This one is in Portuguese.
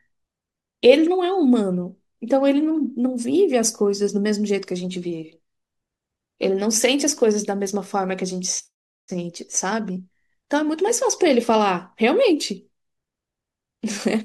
Ele não é humano, então ele não, não vive as coisas do mesmo jeito que a gente vive. Ele não sente as coisas da mesma forma que a gente sente, sabe? Então é muito mais fácil pra ele falar, realmente.